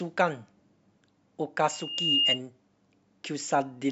Ochazuke and Quesadillas